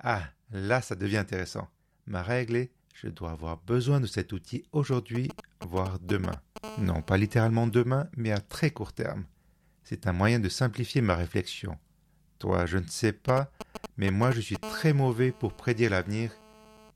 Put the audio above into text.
Ah, là ça devient intéressant. Ma règle est je dois avoir besoin de cet outil aujourd'hui, voire demain. Non, pas littéralement demain, mais à très court terme. C'est un moyen de simplifier ma réflexion. Toi, je ne sais pas, mais moi je suis très mauvais pour prédire l'avenir